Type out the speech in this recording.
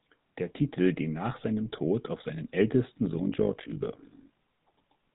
Der Titel ging nach seinem Tod auf seinen ältesten Sohn George über.